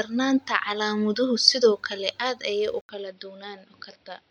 Darnaanta calaamaduhu sidoo kale aad ayey u kala duwanaan kartaa.